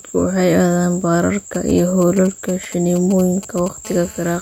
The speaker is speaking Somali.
waxay aadaan baararka iyo hoolalka shineemooyinka wakhtiga firaaqada.